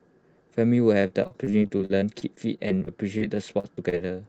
families will have the opportunity to learn keep fit and appreciate the Sport together